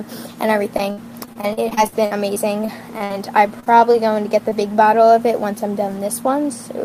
and everything. And it has been amazing. And I'm probably going to get the big bottle of it once I'm done this one. So,